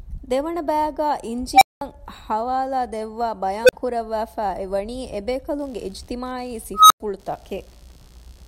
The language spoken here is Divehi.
ދެވަނަ ބައިގައި އިންޖީލަށް ޙަވާލާދެއްވައި ބަޔާންކުރައްވައިފައިއެވަނީ އެބޭކަލުންގެ އިޖްތިމާޢީ ސިފަފުޅުތަކެއް